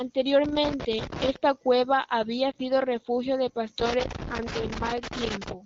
Anteriormente, esta cueva había sido refugio de pastores ante el mal tiempo.